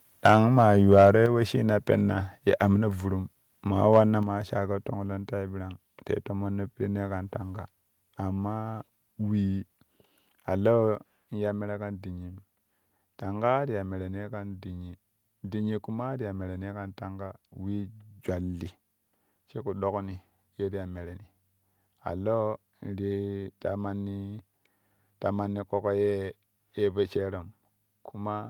Dang maa yuwaroi ye wesshina penna ye ammna vurum maa wanna man shago fonglou tai ɓirang te nomonno ti piree kan tanga amma wee a lewo in ya mere kan dinniyim tanga ti ya mereroi kan dinnyi dinnyi kuma ti ya mereroi kan tanga wee jwalli shi ƙu dokni ye ti ya mereni a lewo ri ta manni ta manni ƙoƙo yee ye po sherom kuna